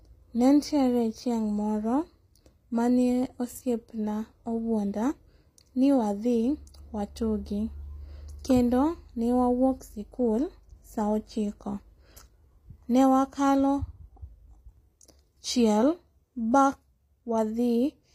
Nentiere chieng' moro mane osiepna owuonda ni wadhi watugi. Kendo ne wawuok sikul saa ochiko ne wakalo chiel mawadhi